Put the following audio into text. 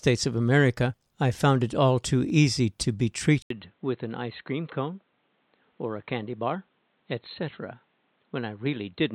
States of America, I found it all too easy to be treated with an ice cream cone or a candy bar, etc., when I really didn't